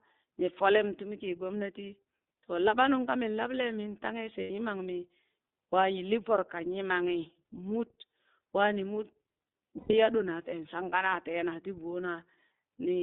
ni folem tumi kii gomnatii; to laɓanung kamin laɓalee min tanghee she nyimangmi, waa yilli voro ka nyimanghii mud waa ni mud, weyya ɗonaa teen shanka naa teenaa ti voona, ni